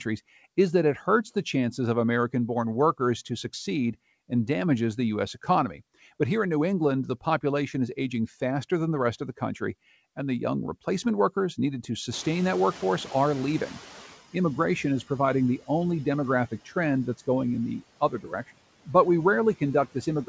countries is that it hurts the chances of American born workers to succeed and damages the U.S. economy. But here in New England, the population is aging faster than the rest of the country, and the young replacement workers needed to sustain that workforce are leaving. Immigration is providing the only demographic trend that's going in the other direction. But we rarely conduct this